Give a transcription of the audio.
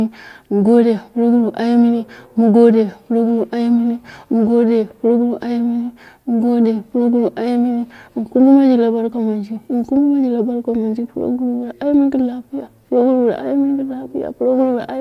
mu gode proguru aye mini, mu gode proguru aye mini mu gode proguru aye mini, mu gode proguru aye mini, mum kummaji la barka monji, mum kummari la barka monji, proguru aye mini gɨn lapiya, proguru aye mini gɨn lapiya proguru aye